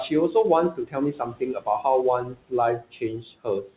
she also wants to tell me something about how one life changed hers